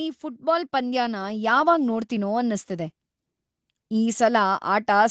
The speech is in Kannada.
ಈ ಫುಟ್ಬಾಲ್ ಪಂದ್ಯನ ಯಾವಾಗ್‌ ನೋಡ್ತೀನೋ ಅನ್ಸ್ತಿದೆ! ಈ ಸಲ ಆಟ